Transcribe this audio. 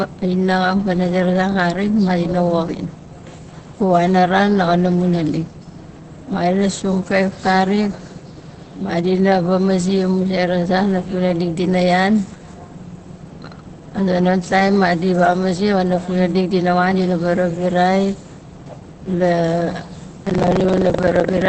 ma- i naxam panaa zera zan karik madina woxin la wanaran xanamun naalik madina sung kaif karik madina vamazi amu zera zan a funalik dina yan a zonon taim madi vamazi wana funalik dina wan dina varavirai la non i wana varaviraing